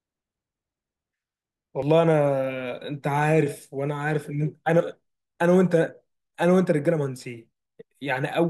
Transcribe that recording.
والله انا انت عارف وانا عارف ان انت... انا انا وانت انا وانت رجاله مهندسين يعني اول